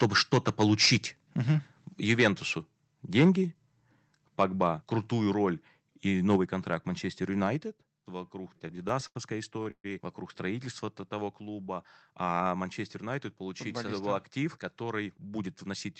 чтобы что-то получить. Угу. Ювентусу деньги, Пагба крутую роль и новый контракт Манчестер Юнайтед вокруг адидасовской истории, вокруг строительства того клуба, а Манчестер Юнайтед получить актив, который будет вносить